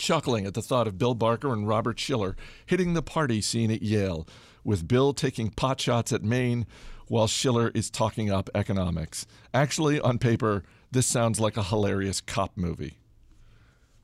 chuckling at the thought of Bill Barker and Robert Shiller hitting the party scene at Yale, with Bill taking pot shots at Maine while Shiller is talking up economics. Actually, on paper, this sounds like a hilarious cop movie.